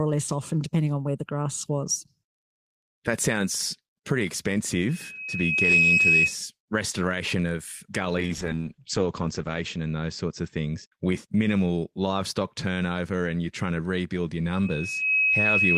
or less often depending on where the grass was. That sounds pretty expensive to be getting into this restoration of gullies and soil conservation and those sorts of things with minimal livestock turnover and you're trying to rebuild your numbers. How have you achieved